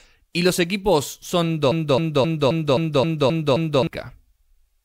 Y los equipos son dos, Católica.